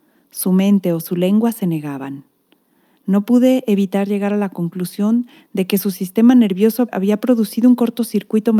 Su mente o su lengua se negaban. No pude evitar llegar a la conclusión de que su sistema nervioso había producido un cortocircuito